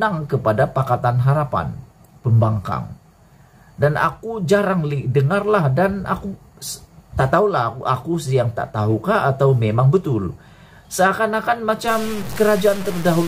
menang kepada Pakatan Harapan, pembangkang. Dan aku jarang dengarlah dan aku tak tahulah aku, aku yang tak tahukah atau memang betul. Seakan-akan macam kerajaan terdahulu